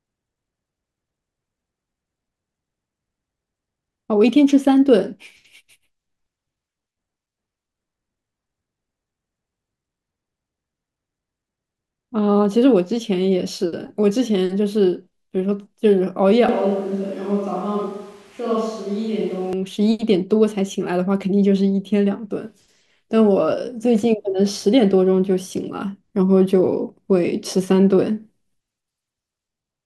啊，我一天吃三顿，啊，其实我之前也是的，我之前就是，比如说就是熬夜熬得很狠，然后早上睡到十一点钟、十一点多才醒来的话，肯定就是一天两顿。但我最近可能十点多钟就醒了，然后就会吃三顿。